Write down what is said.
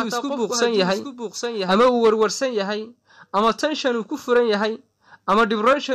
qaataa qofku haddii uu isku buuqsan yahay ama uu warwarsan yahay ama tenshan uu ku furan yahay ama dhibreshan